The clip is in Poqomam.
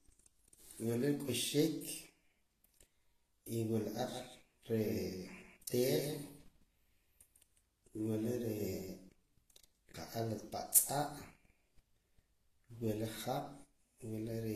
wila k'uxik y wula ar re' teew wula re' tz'aa' wula jaab' wula re'